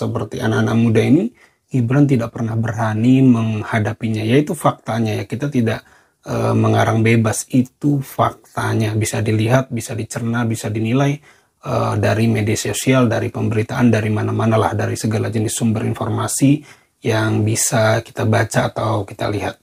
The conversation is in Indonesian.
seperti anak-anak muda ini Gibran tidak pernah berani menghadapinya yaitu faktanya ya kita tidak Eh, mengarang bebas itu faktanya bisa dilihat, bisa dicerna, bisa dinilai e, dari media sosial, dari pemberitaan, dari mana-mana lah, dari segala jenis sumber informasi yang bisa kita baca atau kita lihat